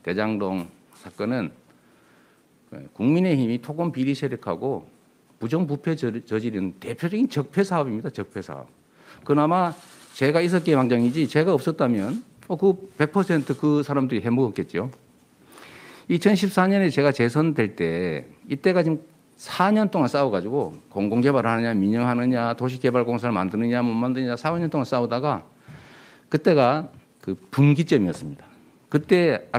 대장동 사건은 국민의힘이 토건 비리 세력하고 부정부패 저지른 대표적인 적폐 사업입니다. 적폐 사업. 그나마 제가 있었기에 망정이지 제가 없었다면 뭐 그 100%그 사람들이 해먹었겠죠. 2014년에 제가 재선될 때 이때가 지금 4년 동안 싸워가지고 공공개발을 하느냐 민영하느냐 도시개발공사를 만드느냐 못 만드느냐 4, 5년 동안 싸우다가 그때가 그 분기점이었습니다. 그때